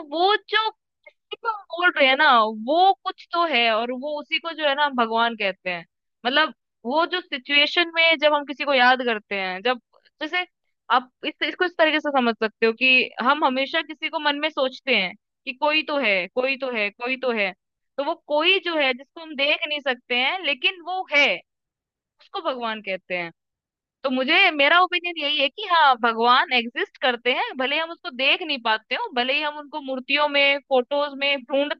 वो जो जो हम बोल रहे हैं ना वो कुछ तो है और वो उसी को जो है ना हम भगवान कहते हैं मतलब वो जो सिचुएशन में जब हम किसी को याद करते हैं जब जैसे आप इस इसको इस तरीके से समझ सकते हो कि हम हमेशा किसी को मन में सोचते हैं कि कोई तो है कोई तो है कोई तो है तो वो कोई जो है जिसको हम देख नहीं सकते हैं लेकिन वो है उसको भगवान कहते हैं तो मुझे मेरा ओपिनियन यही है कि हाँ भगवान एग्जिस्ट करते हैं भले हम उसको देख नहीं पाते हो भले ही हम उनको मूर्तियों में फोटोज में ढूंढते